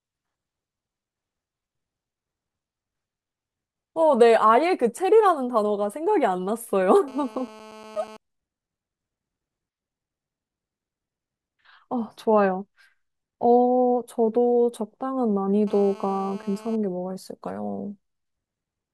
어, 네. 아예 그 체리라는 단어가 생각이 안 났어요. 아, 좋아요. 어, 저도 적당한 난이도가 괜찮은 게 뭐가 있을까요?